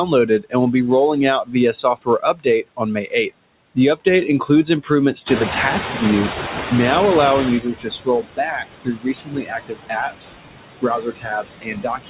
downloaded and will be rolling out via software update on May 8th. The update includes improvements to the task view, now allowing users to scroll back through recently active apps, browser tabs, and documents.